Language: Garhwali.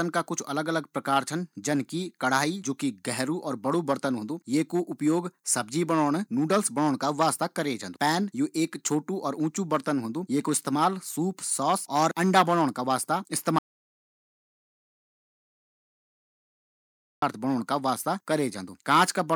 का कुछ अलग अलग प्रकार छन जनकी कढ़ाई जैकू उपयोग सब्जी बणोंन का वास्ता होन्दु पैन येकु इस्तेमाल सूप सौस अंडा आमलेट बणोंन का वास्ता